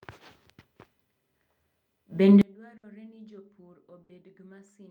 Bende dwarore ni jopur obed gi masinde ma